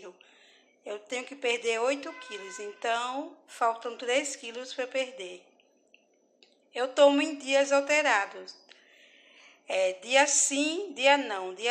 Eu tenho que perder 8 quilos, então faltam 3 quilos para perder eu tomo em dias alterados. É, dia sim, dia não, dia